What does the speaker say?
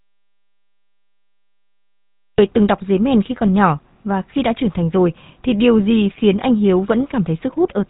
người từng đọc Dế mèn khi còn nhỏ và khi đã trưởng thành rồi, thì điều gì khiến anh Hiếu vẫn cảm thấy sức hút ở